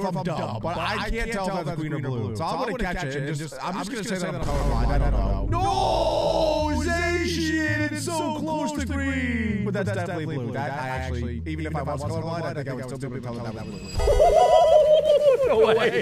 or if I'm dumb, but I can't tell if that's green or blue. So I'm gonna catch it and just, I'm just gonna say that I'm colorblind. I don't know. No, Zacian, it's so close to green, but that's definitely blue. That I actually, even if I was colorblind, I think I would still be able to tell that that was blue. no way.